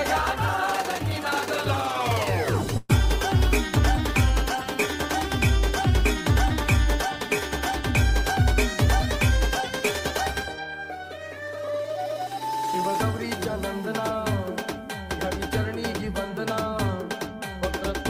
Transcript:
Shiv Gauri चनंदना